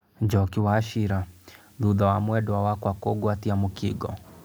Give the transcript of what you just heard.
Njoki wachira: thutha wa mwendwa wakwa kungwatia mũkingo